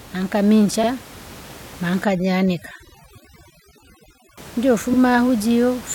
Nankaminsha maa nkajanika, njoufuma hujio